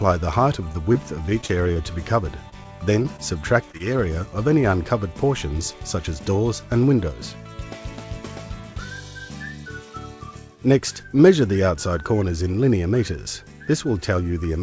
the height of the width of each area to be covered. Then subtract the area of any uncovered portions such as doors and windows. Next, measure the outside corners in linear metres. This will tell you the